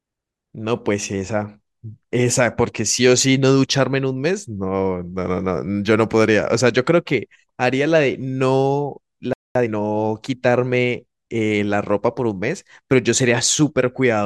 No, pues sí, esa, esa, porque sí o sí no ducharme en un mes, no, no, no, no, yo no podría. O sea, yo creo que haría la de no, la de no quitarme eh, la ropa por un mes, pero yo sería súper